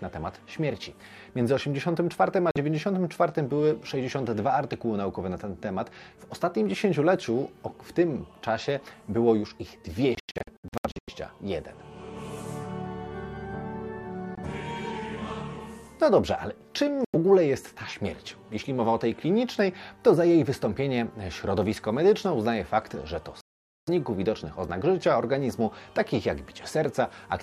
na temat śmierci. Między 84 a 94 były 62 artykuły naukowe na ten temat. W ostatnim dziesięcioleciu, w tym czasie, było już ich 221. No dobrze, ale czym ogóle jest ta śmierć? Jeśli mowa o tej klinicznej, to za jej wystąpienie środowisko medyczne uznaje fakt, że to zaniku widocznych oznak życia organizmu, takich jak bicie serca,